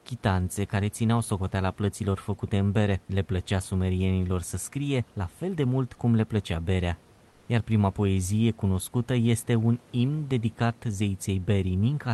chitanțe care țineau socoteala plăților făcute în bere. Le plăcea sumerienilor să scrie la fel de mult cum le plăcea berea iar prima poezie cunoscută este un imn dedicat zeiței Beri Ninkasi.